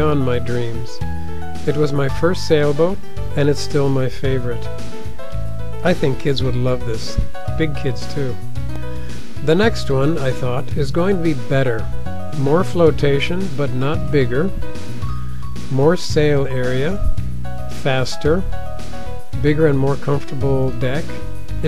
beyond my dreams. It was my first sailboat, and it's still my favorite. I think kids would love this, big kids too. The next one, I thought, is going to be better more flotation but not bigger, more sail area, faster, bigger and more comfortable deck.